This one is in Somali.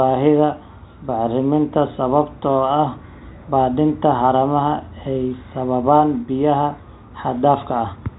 baahida bacriminta sababtoo ah badinta haramaha ee ay sababaan biyaha xad dhaafka ah.